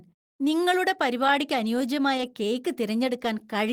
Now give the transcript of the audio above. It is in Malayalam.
നിങ്ങളുടെ പരിപാടിക്ക് അനുയോജ്യമായ കേക്ക് തിരഞ്ഞെടുക്കാൻ